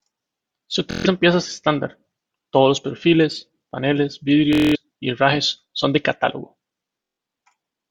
Se utilizan piezas estándar: todos los perfiles, paneles, vidrios y herrajes son ‘de catálogo’.